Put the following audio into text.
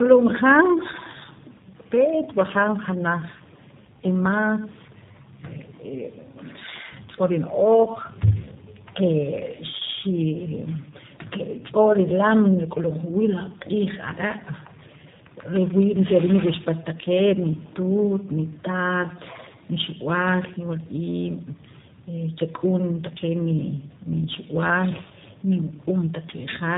nk'ulub' ja peet wajaam janaj imaas re'ee tz'oo' rino'ooj ke xii ke tz'oo' rilam nruk'ulb' ja wii la q'iij are' riwii' onteera niwuxpach taqee' nituut nitaat nixub'aal niwal'iib' kak'uun taqee' nii nixub'aal niwuk'uun taqee' han